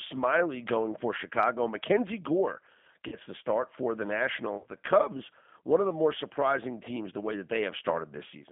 Smyly going for Chicago. Mackenzie Gore gets the start for the Nationals. The Cubs, one of the more surprising teams, the way that they have started this season.